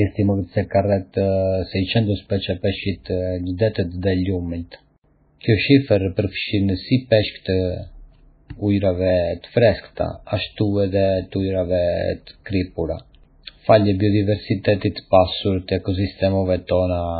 estimohet se ka rreth seicento specie peshqish në detet dhe lumenjtë. Kjo shifër përfshin si peshq të ujërave të freskëta ashtu edhe të ujërave të kripura, falë biodiversitetit të pasur të ekosistemeve tona